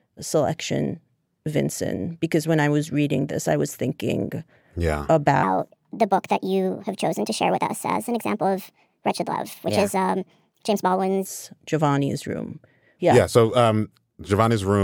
selection, Vinson, because when I was reading this, I was thinking yeah. about the book that you have chosen to share with us as an example of Wretched Love, which yeah. is um, James Baldwin's Giovanni's Room. Yeah. Yeah. So um, Giovanni's Room